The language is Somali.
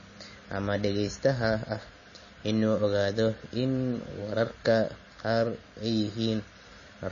ama dhageystaha ahi uu ogaado in wararka qaar ay yihiin